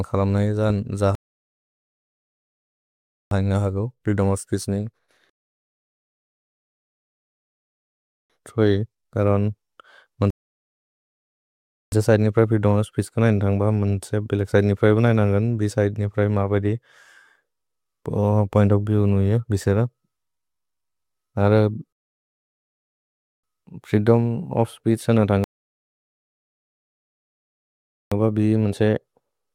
खलम् न हि जाहन्ग् न हगौ फ्रीदोम् ओफ् स्पीछ् नि। थोइ करोन् मन्छे सैद्नि प्रए फ्रीदोम् ओफ् स्पीछ् क नैन् थन्गु ब। मन्छे बिलक् सैद्नि प्रए ब नैन् थन्गन्। भि सैद्नि प्रए म बदे पोइन्त् ओफ् विएव् उनु इय बिसेर। अर् फ्रीदोम् ओफ् स्पीछ् स नन्गु ब बि मन्छे